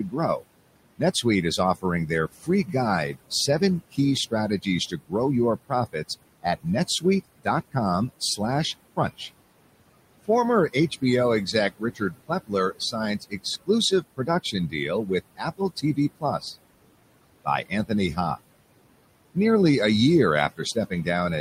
grow. NetSuite is offering their free guide, Seven Key Strategies to Grow Your Profits at netsuite.com slash crunch. Former HBO exec Richard Plepler signs exclusive production deal with Apple TV Plus by Anthony Ha. Nearly a year after stepping down as chief